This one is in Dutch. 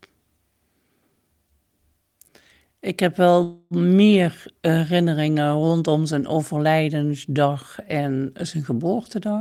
ik heb wel meer herinneringen rondom zijn overlijdensdag en zijn geboortedag.